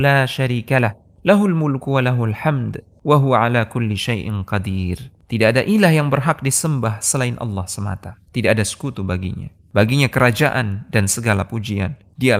la syarikalah, lahul mulku wa lahul hamd, Wahu ala kulli syai'in qadir. Tidak ada ilah yang berhak disembah selain Allah semata. Tidak ada sekutu baginya. Baginya kerajaan dan segala pujian. Dialah